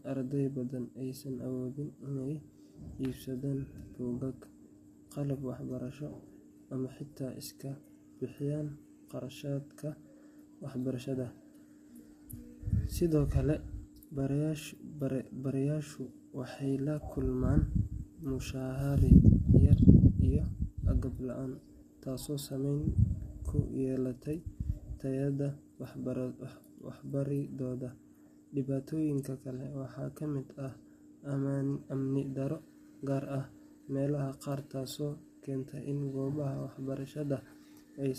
arday badan aysan awoodin inay iibsadaan buugaag, qalab waxbarasho, ama xitaa iska bixiyaan kharashka waxbarashada. Sidoo kale, barayaashu waxay la kulmaan mushahar yari iyo agab la’aan, taasoo saameyn ku yeelata tayada waxbaridooda. Dhibaatooyinka kale waxaa ka mid ah amni darro, gaar ahaan meelaha qaar, taasoo keenta in goobaha waxbarashada aysan